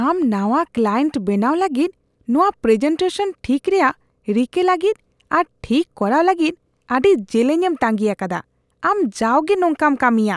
ᱟᱢ ᱱᱟᱣᱟ ᱠᱞᱟᱭᱮᱱᱴ ᱵᱮᱱᱟᱣ ᱞᱟᱹᱜᱤᱫ ᱱᱚᱶᱟ ᱯᱨᱮᱡᱮᱱᱴᱮᱥᱚᱱ ᱴᱷᱤᱠ ᱨᱮᱭᱟᱜ ᱨᱤᱠᱟᱹ ᱞᱟᱹᱜᱤᱫ ᱟᱨ ᱴᱷᱤᱠ ᱠᱚᱨᱟᱣ ᱞᱟᱹᱜᱤᱫ ᱟᱹᱰᱤ ᱡᱮᱞᱮᱧ ᱮᱢ ᱛᱟᱸᱜᱤ ᱟᱠᱟᱫᱟ ᱾ ᱟᱢ ᱡᱟᱣᱜᱮ ᱱᱚᱝᱠᱟᱢ ᱠᱟᱹᱢᱤᱭᱟ